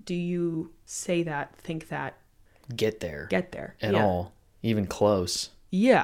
do you say that, think that get there? Get there. At yeah. all, even close. Yeah.